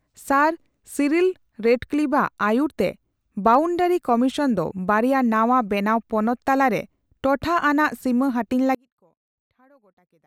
ᱥᱟᱨ Cyril Radcliffe ᱟᱜ ᱟᱹᱭᱩᱨ ᱛᱮ ᱵᱟᱣᱩᱱᱰᱟᱨᱤ ᱠᱚᱢᱤᱥᱚᱱ ᱫᱚ ᱵᱟᱭᱨᱟ ᱱᱟᱣᱟ ᱵᱮᱱᱟᱣ ᱯᱚᱱᱚᱛ ᱛᱟᱞᱟᱨᱮ ᱴᱚᱴᱷᱟ ᱟᱱᱟᱜ ᱥᱤᱢᱟᱹᱦᱟᱹᱴᱤᱧ ᱞᱟᱹᱜᱤᱫ ᱠᱚ ᱴᱷᱟᱲᱚᱜᱚᱴᱟ ᱠᱮᱫᱟ